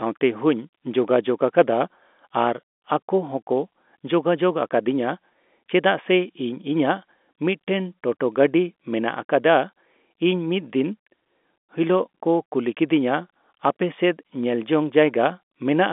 ᱥᱟᱣᱛᱮ ᱦᱚᱸᱧ ᱡᱳᱜᱟᱡᱳᱜᱽ ᱟᱠᱟᱫᱟ ᱟᱨ ᱟᱠᱚ ᱦᱚᱸᱠᱚ ᱡᱳᱜᱟᱡᱳᱜᱽ ᱟᱠᱟᱫᱤᱧᱟ ᱪᱮᱫᱟᱜ ᱥᱮ ᱤᱧ ᱤᱧᱟᱹᱜ ᱢᱤᱫ ᱴᱮᱱ ᱴᱳᱴᱳ ᱜᱟᱹᱰᱤ ᱢᱮᱱᱟᱜ ᱟᱠᱟᱫᱟ ᱤᱧ ᱢᱤᱫ ᱫᱤᱱ ᱦᱤᱞᱳᱜ ᱠᱚ ᱠᱩᱞᱤ ᱠᱤᱫᱤᱧᱟ ᱟᱯᱮ ᱥᱮᱫ ᱧᱮᱞ ᱡᱚᱝ ᱡᱟᱭᱜᱟ ᱢᱮᱱᱟᱜ